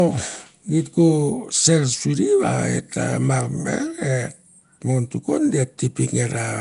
ko ser suri va e ta mar ber, e mon tukon di et tino git ko ser suri va